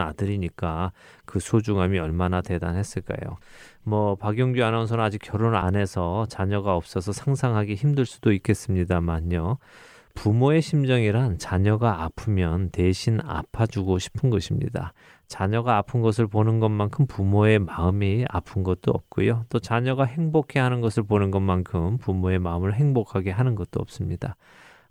아들이니까 그 소중함이 얼마나 대단했을까요. 뭐 박용규 아나운서는 아직 결혼 안 해서 자녀가 없어서 상상하기 힘들 수도 있겠습니다만요. 부모의 심정이란 자녀가 아프면 대신 아파주고 싶은 것입니다. 자녀가 아픈 것을 보는 것만큼 부모의 마음이 아픈 것도 없고요. 또 자녀가 행복해 하는 것을 보는 것만큼 부모의 마음을 행복하게 하는 것도 없습니다.